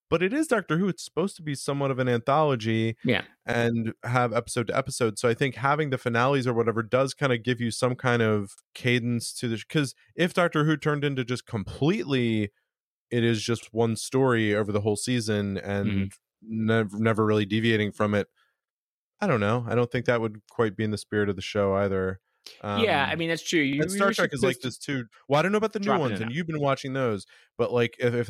but it is Doctor Who. It's supposed to be somewhat of an anthology, yeah, and have episode to episode. So I think having the finales or whatever does kind of give you some kind of cadence to this. Because if Doctor Who turned into just completely, it is just one story over the whole season and mm-hmm. never never really deviating from it I don't know. I don't think that would quite be in the spirit of the show either. Um, yeah, I um, mean that's true. You, Star Trek is like this too. Well, I don't know about the new ones, and you've been watching those, but like if, if